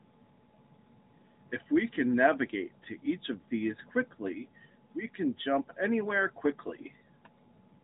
If we can navigate to each of these quickly, we can jump to anywhere quickly.